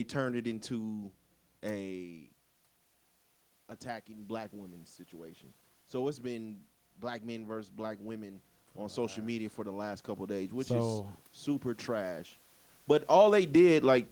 turned it into a attacking black women situation. So it's been black men versus black women on social media for the last couple days, which So- is super trash. But all they did, like